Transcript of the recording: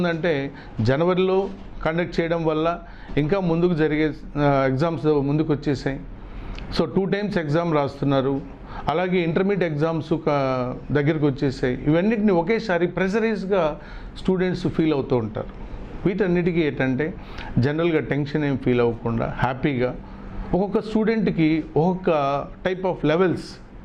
జనవరిలో కండక్ట్ చేయడం వల్ల ఇంకా ముందుకు జరిగే ఎగ్జామ్స్ ముందుకు వచ్చేసాయి సో టూ టైమ్స్ ఎగ్జామ్ రాస్తున్నారు అలాగే ఇంటర్మీడియట్ ఎగ్జామ్స్ దగ్గరికి వచ్చేసాయి ఇవన్నిటిని ఒకేసారి ప్రెషరైజ్గా స్టూడెంట్స్ ఫీల్ అవుతూ ఉంటారు వీటన్నిటికీ ఏంటంటే జనరల్గా టెన్షన్ ఏం ఫీల్ అవ్వకుండా హ్యాపీగా ఒక్కొక్క స్టూడెంట్కి ఒక్కొక్క టైప్ ఆఫ్ లెవెల్స్